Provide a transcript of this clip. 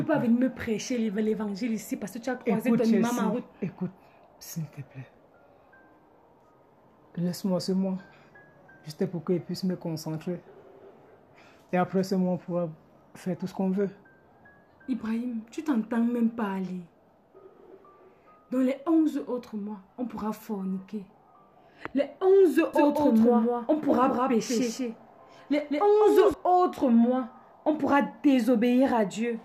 peux pas venir me prêcher l'évangile ici parce que tu as croisé ton imam en route. Écoute, s'il te plaît. Laisse-moi ce mois, juste pour qu'il puisse me concentrer. Et après ce mois, on pourra faire tout ce qu'on veut. Ibrahim, tu t'entends même pas aller. Dans les 11 autres mois, on pourra forniquer. Les onze autres mois, on pourra pécher. Les onze autres mois, on pourra désobéir à Dieu.